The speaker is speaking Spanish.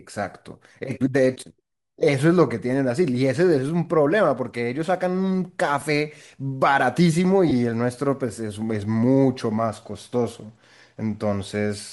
exacto. Eh, De hecho, eso es lo que tienen así. Y ese, ese es un problema, porque ellos sacan un café baratísimo y el nuestro pues, es, es mucho más costoso. Entonces,